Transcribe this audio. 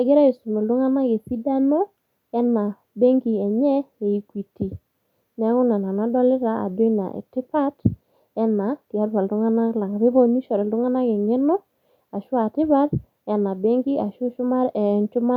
ekira aisum iltung'anak esidano ena benki enye e equity neeku ina nanu adolita ajo ina etipat ena tiatua iltung'anak lang peponunui nishori iltung'anak eng'eno ashua tipat ena benki ashu shuma eh enchumata